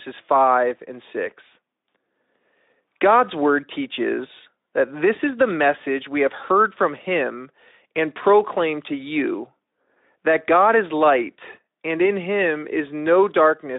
5 and 6. God's word teaches that this is the message we have heard from him and proclaim to you that God is light and in him is no darkness